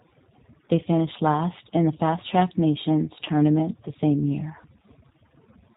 They finished last in the fast-track nations tournament the same year.